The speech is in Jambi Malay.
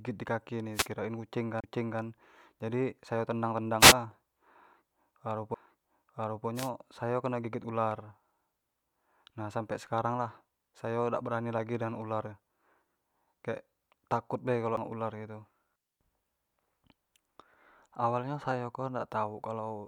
gigit di kaki ni, kiroin kucing kan, jadi sayo tendang-tendang lah, lah rupo nyo sayo keno gigit ular, nah sampe sekarang lah sayo dak berani lagi dengan ular, kek takut bae kalo nengok ular gitu, awalnyo sayo ko dak tau kalo